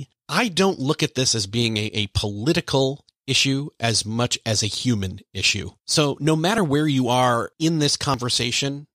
I don't look at this as being a, a political issue as much as a human issue. So no matter where you are in this conversation